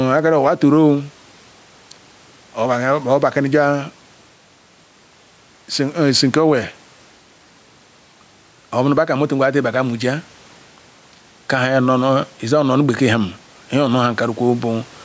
nhe kara waturo-o obakumijia sun kewe oburu nwaka motor bah mujia kah nhijornonu nenu gbeke ham amikarikwo oboh